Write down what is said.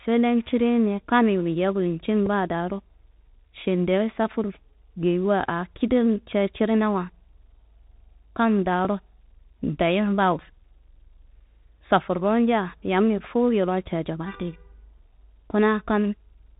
filencirinni ye, kammi woyiya gulcin baa daaro šendea safur geyiwa aa kidenca cirinawa kam daaro dayen baa wuno, safurro nja yammi fuwu yolowu nja jawandin. Kuna kam